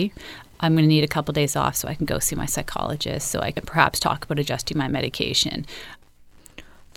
I'm going to need a couple days off so I can go see my psychologist, so I can perhaps talk about adjusting my medication."